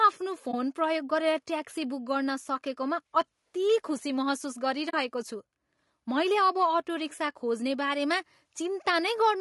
आफ्नो फोन प्रयोग गरेर ट्याक्सी बुक गर्न सकेकामा अति खुसी महसुस गरिरहेको छु। मैले अब अटो रिक्सा खोज्ने बारेमा चिन्ता नै